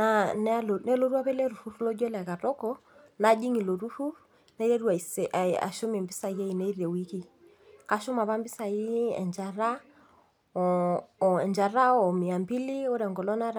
Nelotu apa ele turrurr loji ole katoko, najing ilo turrurr, naiteru aisev impisai ainei tewueji. Kashum apa mpisai enchata o mia mbili, ore enkolong naata